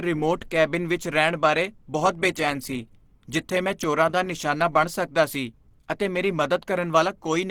remote cabin ਵਿੱਚ ਰਹਿਣ ਬਾਰੇ ਬਹੁਤ ਬੇਚੈਨ ਸੀ ਜਿੱਥੇ ਮੈਂ ਚੋਰਾਂ ਦਾ ਨਿਸ਼ਾਨਾ ਬਣ ਸਕਦਾ ਸੀ ਅਤੇ ਮੇਰੀ ਮਦਦ ਕਰਨ ਵਾਲਾ ਕੋਈ